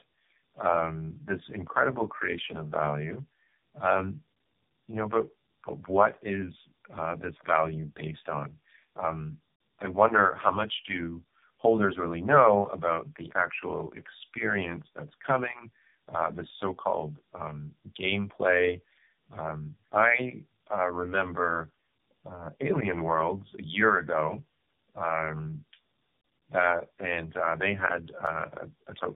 um, this incredible creation of value. Um, you know, but but what is uh, this value based on? Um, I wonder how much do holders really know about the actual experience that's coming, uh, this so-called um, gameplay. Um, I uh, remember uh, Alien Worlds a year ago. um, that and uh, they had uh, a, a,